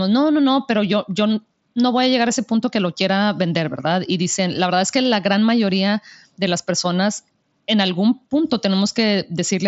no, no, no, pero yo, yo no voy a llegar a ese punto que lo quiera vender, ¿verdad? Y dicen, la verdad es que la gran mayoría de las personas en algún punto tenemos que decirle